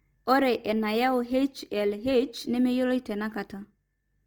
Ore enayau HLHs nemeyioloi tenakata.